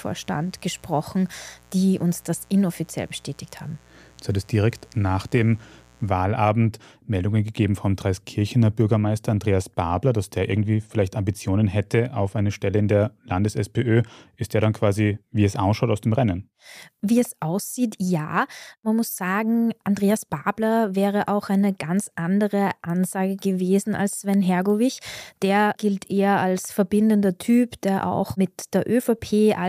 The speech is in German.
Parteivorstand gesprochen, die uns das inoffiziell bestätigt haben. Jetzt hat es direkt nach dem Wahlabend Meldungen gegeben vom Dreiskirchener Bürgermeister Andreas Babler, dass der irgendwie vielleicht Ambitionen hätte auf eine Stelle in der Landes-SPÖ. Ist der dann quasi, wie es ausschaut, aus dem Rennen? Wie es aussieht, ja. Man muss sagen, Andreas Babler wäre auch eine ganz andere Ansage gewesen als Sven Hergovich. Der gilt eher als verbindender Typ, der auch mit der ÖVP